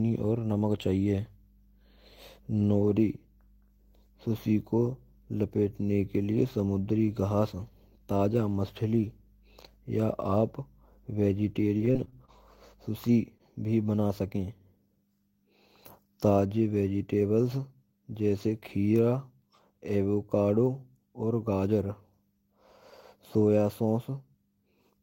aur namak chahiyeo. Nohri shisho ko leve ke liye smundari ghass taja machlai ya aag, vegetarian kusi bhi bnaye ske. Taaje vegetable jaise kheera, avocado, gajar, soya sauce,